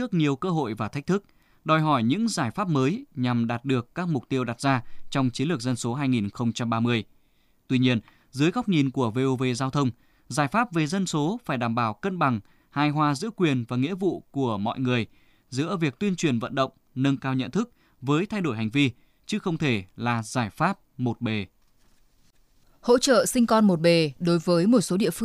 trước nhiều cơ hội và thách thức, đòi hỏi những giải pháp mới nhằm đạt được các mục tiêu đặt ra trong chiến lược dân số 2030. Tuy nhiên, dưới góc nhìn của VOV Giao thông, giải pháp về dân số phải đảm bảo cân bằng, hài hòa giữa quyền và nghĩa vụ của mọi người, giữa việc tuyên truyền vận động, nâng cao nhận thức với thay đổi hành vi, chứ không thể là giải pháp một bề hỗ trợ sinh con một bề đối với một số địa